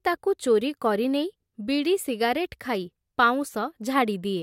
ତାକୁ ଚୋରିକରି ନେଇ, ବିଡ଼ି ସିଗାରେଟ୍ ଖାଇ, ପାଉଁଶ ଝାଡ଼ିଦିଏ ।